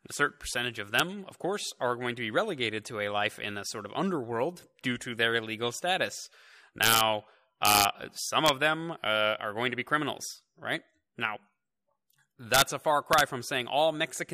A certain percentage of them, of course, are going to be relegated to a life in a sort of underworld due to their illegal status. Now, uh, some of them uh, are going to be criminals, right? Now, that's a far cry from saying all Mexicans